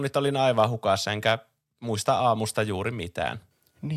tunnit olin aivan hukassa enkä muista aamusta juuri mitään.